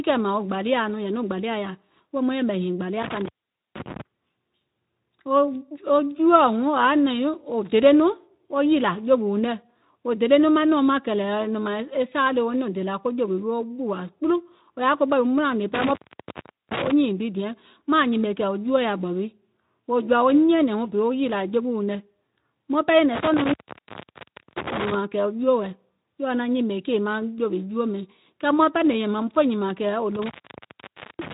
jiikɛ̀ɛ mȧȧŋ wo gbȧliàa nɔŋ, wèè maŋ yɛ̀mɛ̀ e hììŋ gbȧliȧa wo juòɔ wuŋ wò yaȧ nɛ̀ŋ wò dele nɔŋ wo yìlȧ jèwìuŋ nɛ̀, wò dele nɔŋ manɛ̀uŋ mȧŋ kɛ̀lɛ̀ɛ̀ nɔ̀ŋ mȧȧŋ e saa le woiŋ nɔŋ dèlȧ ko jèwì wii wo ɓùwà kpulu, wò yaȧ koɓɛ̀ wii maŋ nyììŋ bi diɛŋ maȧŋ nyìmè kɛ̀ juò yaȧ ɓɛ̀ wii, wò jɔ̀ȧ wo nyɛ̀ɛ̀nɛ̀ŋ wuŋ bi wo ɓùwà jewìuŋ nɛ̀, kɛɛ maaŋ ɓɛɛ yɛmɛ̀ fè nyìmȧŋ kɛ̀ wò